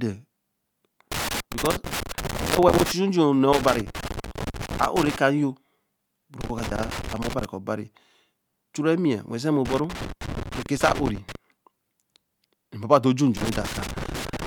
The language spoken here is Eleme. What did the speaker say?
because woer-wer chu-chu nju yo nn̄e obari a Ōre kayor, boruka jaā la ma bari, kor bari churemi ye wen se mme bor ru, re ke se Ōre ru ba tor ju nju re dor akēa,